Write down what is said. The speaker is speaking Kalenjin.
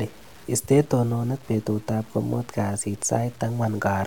istee tononet betutap komut kasit sait angwan karon.